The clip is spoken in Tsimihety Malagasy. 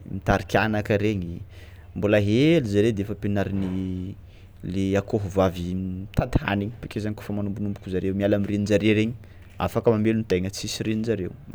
mitariky anaka regny mbola hely zare de efa ampianarin'ny le akôhovavy mitady hanigny bakeo zany kaofa manombonomboko zareo miala am'renin-jareo regny afaka mamelon-tegna tsisy renin-jareo,